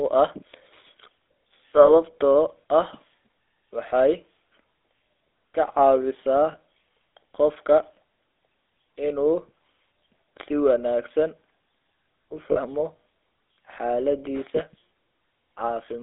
u ah sawabto ah waxee ka cawisa qofka in u si wanagan u fahmo xaladisa cafimaad